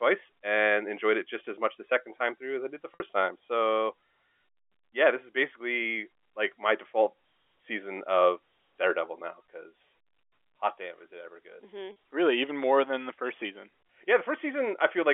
twice and enjoyed it just as much the second time through as I did the first time. So yeah, this is basically like my default season of Daredevil now because hot damn is it ever good. Mm-hmm. Really, even more than the first season. Yeah, the first season, I feel